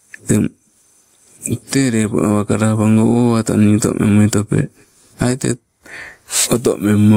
Teng te lepo awa kalapago, o awato nii otomemuinope, ai te otomengmo